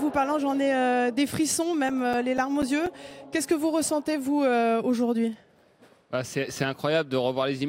vous parlant, j'en ai des frissons, même les larmes aux yeux. Qu'est-ce que vous ressentez, vous, aujourd'hui bah, C'est incroyable de revoir les